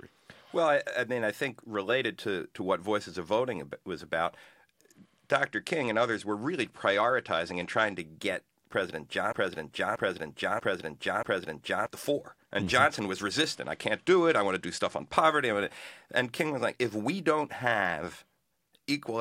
Well, I, I mean, I think related to, to what Voices of Voting was about, Dr. King and others were really prioritizing and trying to get President Johnson the fore. And mm-hmm. Johnson was resistant. I can't do it. I want to do stuff on poverty. And King was like, if we don't have equal